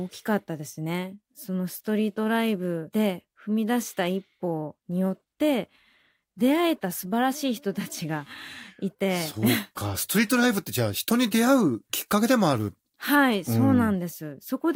大きかったですね。そのストリートライブで踏み出した一歩によって出会えた素晴らしい人たちがいてそうかストリートライブってじゃあ人に出会うきっかけでもあるはい、うん、そうなんですそこ